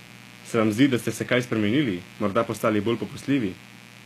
Se vam zdi, da ste se kaj spremenili, morda postali bolj popustljivi?